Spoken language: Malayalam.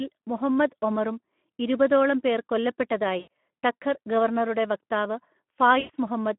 മുഹമ്മദ് ഒമറും ഇരുപതോളം പേർ കൊല്ലപ്പെട്ടതായി തഖർ ഗവർണറുടെ വക്താവ് ഫായിസ് മുഹമ്മദ്